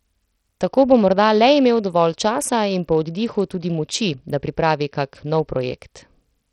Tako bo morda le imel dovolj časa in po oddihu tudi moči, da pripravi kak nov projekt.